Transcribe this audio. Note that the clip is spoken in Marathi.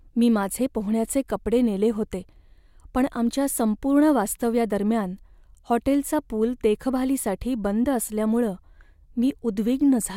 मी माझे पोहण्याचे कपडे नेले होते, पण आमच्या संपूर्ण वास्तव्यादरम्यान हॉटेलचा पूल देखभालीसाठी बंद असल्यामुळं मी उद्विग्न